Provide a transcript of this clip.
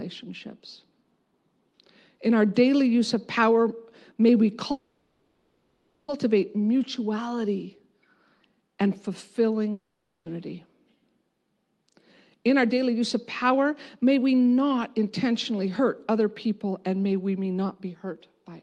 relationships. In our daily use of power, may we cultivate mutuality and fulfilling community. In our daily use of power, may we not intentionally hurt other people and may we not be hurt by